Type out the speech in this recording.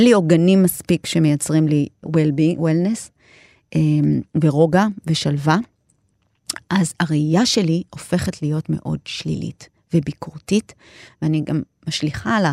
לי עוגנים מספיק שמייצרים לי well-being, wellness, אמ, ורוגע ושלווה, אז הראייה שלי הופכת להיות מאוד שלילית וביקורתית, ואני גם משליכה על